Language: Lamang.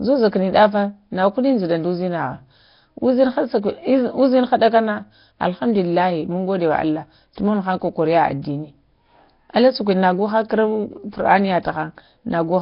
zəzakuŋ salah, zəharu kuɗa dafa magwo kune ŋdəaɗa da sakwiɗa, ushinha ɗakana alhamdulillahi tumonu kohariya adini, alə sakonɗe nago hang karawo karatun adənəya tahən